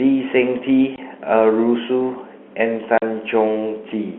Lee Seng Tee Arasu and Tan Choh Tee